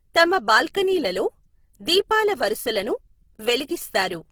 తమ బాల్కనీలలో దీపాల వరుసలను వెలిగిస్తారు.